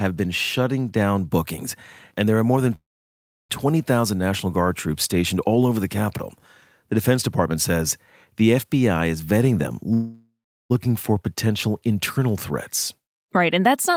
have been shutting down bookings, and there are more than 20,000 National Guard troops stationed all over the capital. The Defense Department says the FBI is vetting them, looking for potential internal threats. Right, and that's not